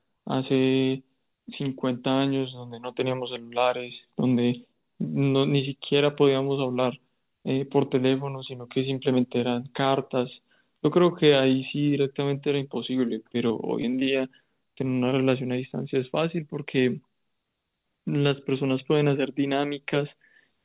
hace 50 años donde no teníamos celulares, donde no, ni siquiera podíamos hablar eh, por teléfono, sino que simplemente eran cartas. Yo creo que ahí sí directamente era imposible, pero hoy en día tener una relación a distancia es fácil porque las personas pueden hacer dinámicas